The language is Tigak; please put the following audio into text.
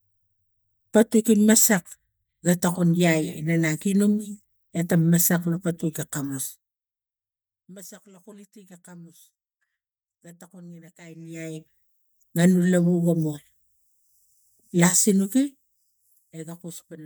katut masak ga tokun iai ina nakinum e pokamus lasulugi ega kus pana